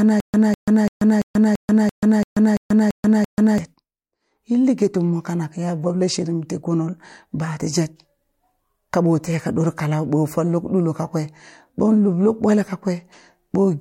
jet yilli getummo kanak ya boɓle shiriti gunul bati jet kaɓo teha ɗore kalau ɓon fol luk ɗulo kakwe ɓon lub luk ɓwale kakwe ɓo